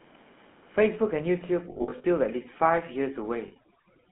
Facebook and YouTube were still at least five years away